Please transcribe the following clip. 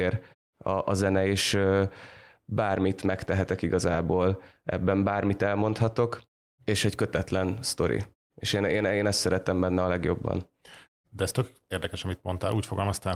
a, a zene, és bármit megtehetek igazából, ebben bármit elmondhatok, és egy kötetlen sztori. És én, én, én ezt szeretem benne a legjobban. De ez tök érdekes, amit mondtál, úgy fogalmaztál,